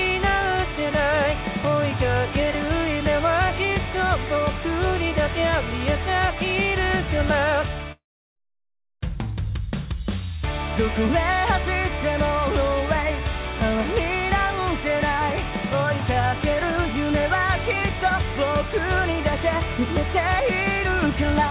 りなんてない追いかける夢はきっと僕にだけ見えているからどこへ